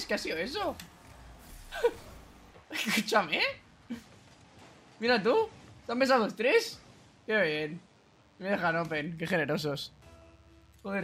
¿qué ha sido eso? Escúchame. Mira tú, se han besado los tres. Qué bien. Me dejan open, qué generosos. Joder,